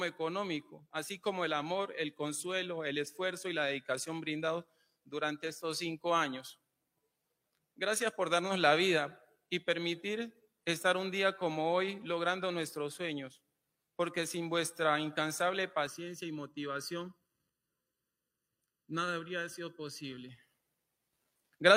económico, así como el amor, el consuelo, el esfuerzo y la dedicación brindados durante estos cinco años. Gracias por darnos la vida y permitir estar un día como hoy logrando nuestros sueños, porque sin vuestra incansable paciencia y motivación, nada habría sido posible.